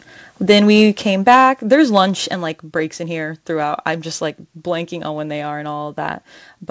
Then we came back. There's lunch and like breaks in here throughout. I'm just like blanking on when they are and all that.